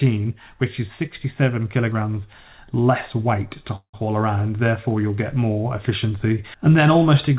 which is 67 kilograms less weight to haul around. Therefore, you'll get more efficiency. And then almost